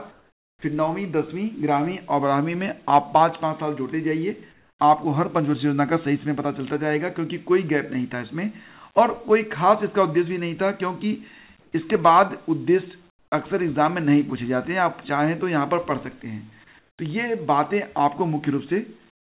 फिर नौवीं दसवीं ग्यारहवीं और बारहवीं में आप पाँच पाँच साल जुड़ते जाइए आपको हर पंचवर्षीय योजना का सही समय पता चलता जाएगा क्योंकि कोई गैप नहीं था इसमें और कोई खास इसका उद्देश्य भी नहीं था क्योंकि इसके बाद उद्देश्य अक्सर एग्ज़ाम में नहीं पूछे जाते हैं आप चाहें तो यहाँ पर पढ़ सकते हैं तो ये बातें आपको मुख्य रूप से